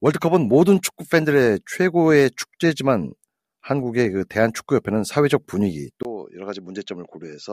월드컵은 모든 축구 팬들의 최고의 축제지만 한국의 그 대한축구협회는 사회적 분위기 또 여러 가지 문제점을 고려해서